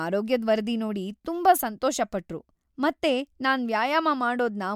ಆರೋಗ್ಯದ್ ವರದಿ ನೋಡಿ ತುಂಬಾ ಸಂತೋಷಪಟ್ರು ಮತ್ತೆ ನಾನ್ ವ್ಯಾಯಾಮ ಮಾಡೋದನ್ನ